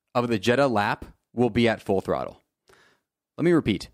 of the Jeddah lap will be at full throttle. Let me repeat